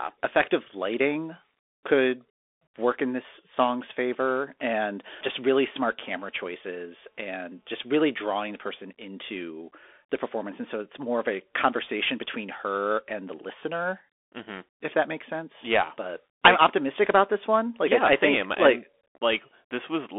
effective lighting could work in this song's favor and just really smart camera choices and just really drawing the person into the performance and so it's more of a conversation between her and the listener mm-hmm. if that makes sense yeah but i'm optimistic about this one like yeah, I, I think like and, like this was